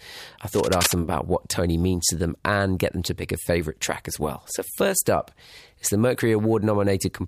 I thought I'd ask them about what Tony means to them and get them to pick a favourite track as well. So, first up is the Mercury Award nominated